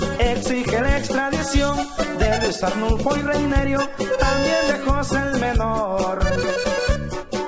exige la extradición de Luis Arnulfo y Reinerio.